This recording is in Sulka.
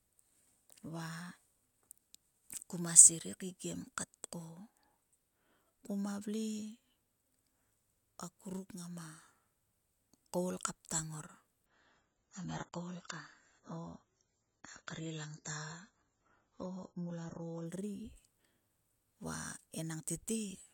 Va koma sirei keikien katko koma vle akuruk ngama koul ka ptang ngor. Ngam her koul ka o a kre langta. o muraro oll ri. Va enang tete